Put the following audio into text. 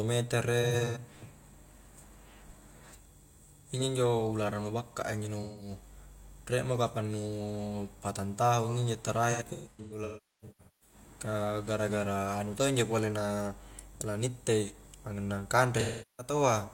metere injo-injo ulara nu bakka a injo nu riek mo kapang patang taung injo terakhir ku itte injo ularayya injo ka gara-gara anu to'injo pole na tala ni itte i anunag kanre taua